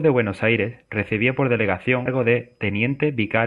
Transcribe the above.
de Buenos Aires recibía por delegación cargo de "teniente vicario